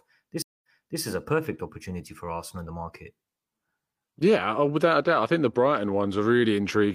this is a perfect opportunity for Arsenal in the market. Yeah, oh, without a doubt. I think the Brighton one's a really intriguing